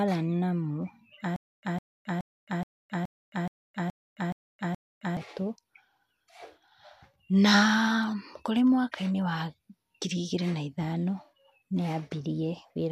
Allan Namu ithatũ, na kũrĩ mwaka-inĩ wa ngiri igĩrĩ na ithano nĩambirie wĩra